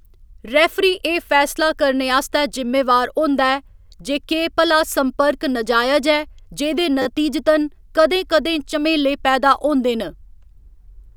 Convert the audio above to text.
Referee एह्‌‌ फैसला करने आस्तै जिम्मेवार होंदा ऐ जे केह्‌‌ भला संपर्क नजायज ऐ, जेह्‌दे नतीजतन कदें कदें झमेले पैदा होंदे न।